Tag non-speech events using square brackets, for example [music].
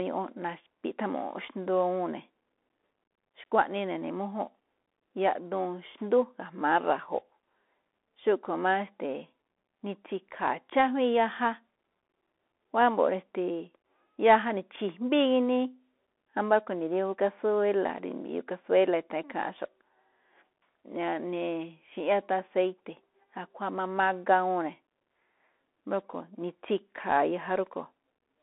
ñúꞌún, na̱xpiꞌthá muꞌún xndú awúun ne̱. Xkuaꞌnii ne̱ne mújúnꞌ yaꞌduun xndú ga̱jma̱á ra̱jo̱ꞌ. Xúꞌkhue̱n máꞌ esteeꞌ, ni̱tsi̱kha̱a̱ chájuíin jaya, wámbo̱ꞌ esteeꞌ, [hesitation] yaja ni̱chi̱jmbíi ginii, wámba̱ rúꞌkhue̱n ne̱giewan kasuéla, kasuéla i̱tháán ikháa̱nꞌxo̱ꞌ, ni̱xi̱ꞌñá tháan aseite̱ akhuáa máꞌ mágá awúun ne̱, wámba̱ rúꞌkhue̱n ni̱tsi̱khaa yaja rúꞌkhue̱n.